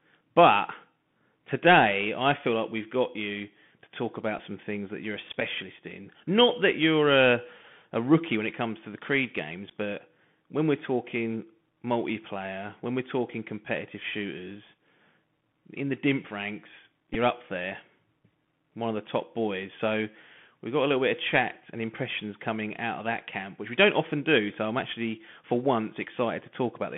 But today I feel like we've got you to talk about some things that you're a specialist in. Not that you're a, a rookie when it comes to the Creed games, but when we're talking multiplayer, when we're talking competitive shooters, in the DIMP ranks, you're up there, one of the top boys. So we've got a little bit of chat and impressions coming out of that camp, which we don't often do. So I'm actually, for once, excited to talk about